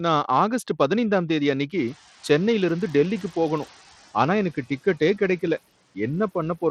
நான் ஆகஸ்ட் பதினைந்தாம் தேதி அன்னிக்கு சென்னைல இருந்து டெல்லிக்கு போகணும், ஆனா எனக்கு டிக்கெட்டே கிடைக்கல, என்ன பண்ணப்